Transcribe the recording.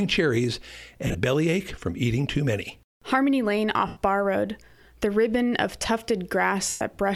Cherries and a Bellyache from Eating Too Many. Harmony Lane off Bar Road, the ribbon of tufted grass that